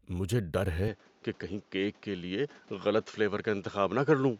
مجھے ڈر ہے کہ کہیں کیک کے لیے غلط فلیور کا انتخاب نہ کر لوں۔